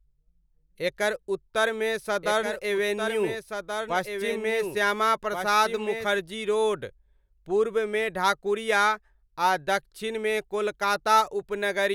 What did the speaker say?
एकर उत्तरमे Southern Avenue, पश्चिममे Shyama Prasad Mukherjee road, पूर्वमे ढाकुरिया आ दक्षिणमे कोलकाता उपनगरीय